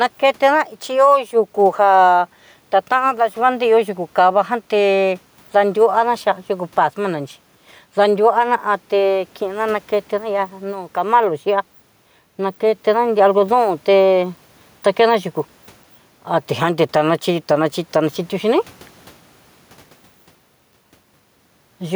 Nakena chí hó yukú já ta- tanta chí kuandiyo yuku ká'a vajanté ndaruana chian yukú paxna chi, denruana até kin ná nakena nriá nú kamalo xhi kena nri algodon té takena yukú jan ne tanachí, tenachi, tanachi tuxhini.